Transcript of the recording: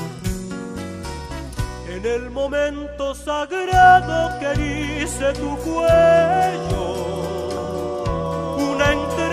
En el momento sagrado que dice tu cuello, una